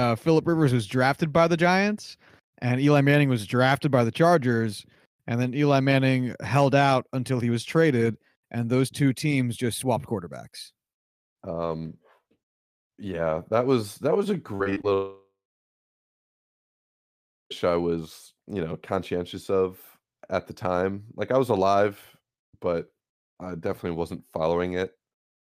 uh, Philip Rivers was drafted by the Giants, and Eli Manning was drafted by the Chargers. And then Eli Manning held out until he was traded, and those two teams just swapped quarterbacks. Um, yeah, that was that was a great little wish I was you know conscientious of at the time. Like I was alive, but I definitely wasn't following it.